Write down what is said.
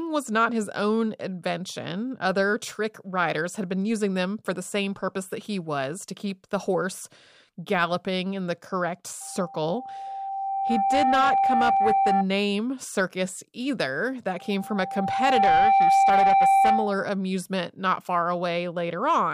was not his own invention. Other trick riders had been using them for the same purpose that he was to keep the horse galloping in the correct circle. He did not come up with the name circus either. That came from a competitor who started up a similar amusement not far away later on.